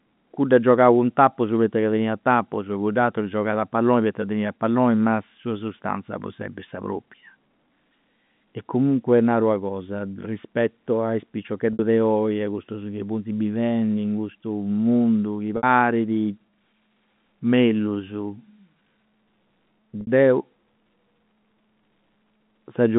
Cussu at giogau cun tapus poita ca teniat tapus cudd'ateru giogat a palloni poita teniat palloni ma sa sustanzia fiat sempri sa propria e comunque naru una cosa rispetto a is piciocheddus de oi ai custus chi funt bivendi in custu mundu chi parit mellus. Deu sa